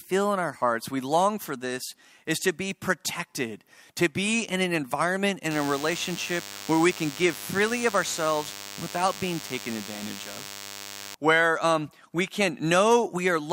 feel in our hearts, we long for this, is to be protected, to be in an environment and a relationship where we can give freely of ourselves without being taken advantage of, where um, we can know we are